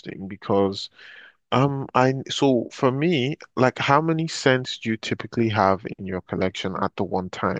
because um I so for me, like how many cents do you typically have in your collection at the one time?